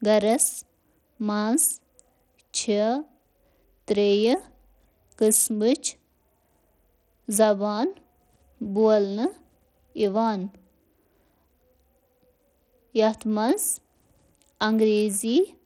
خاندانس منٛز چھِ ترٛےٚ زبانہٕ بولنہٕ یِوان، کشمیری، اردو تہٕ انگریزی۔ زٕ